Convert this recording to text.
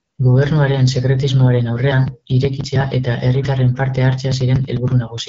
Gobernuaren sekretismoaren aurrean, irekitzea eta herritarren parte-hartzea ziren helburu nagusiak.